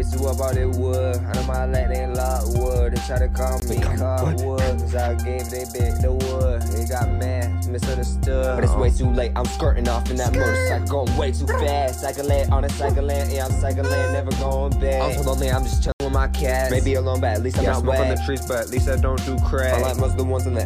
too up all they wood. Under my leg, they locked wood. They try to call me Cottonwood. Cause I gave they bit the wood. They got mad, misunderstood. But it's way too late. I'm skirting off in that motorcycle. Going way too fast. Cycling on a cycling. Yeah, I'm cycling. Never going back. I'm so lonely. I'm just chilling with my cats. Maybe alone, but at least I'm yeah, not I smoke on the trees, but at least I don't do crack. I like most of the ones in the